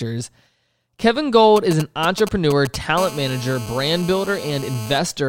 Kevin Gold is an entrepreneur, talent manager, brand builder, and investor